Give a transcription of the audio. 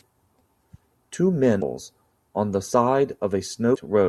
two men bicycles on the side of a snowpacked road